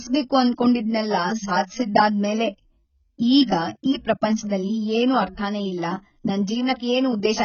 ಸಾಧಿಸ್ಬೇಕು ಅನ್ಕೊಂಡಿದ್ನೆಲ್ಲ ಸಾಧ್ಸಿದ್ದಾದ್ಮೇಲೆ ಈಗ್‌ ಈ ಪ್ರಪಂಚ್ದಲ್ಲಿ ಏನೂ ಅರ್ಥನೇ ಇಲ್ಲ, ನನ್‌ ಜೀವ್ನಕ್ ಏನೂ ಉದ್ದೇಶನೇ